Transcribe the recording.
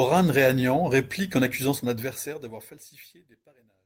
Aurane Reihanian réplique en accusant son adversaire d'avoir falsifié des parrainages.